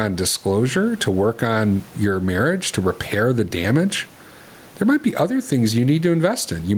on disclosure, to work on your marriage, to repair the damage. There might be other things you need to invest in. You